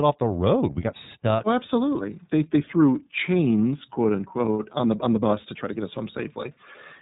off the road we got stuck oh absolutely they, they threw chains quote unquote on the on the bus to try to get us home safely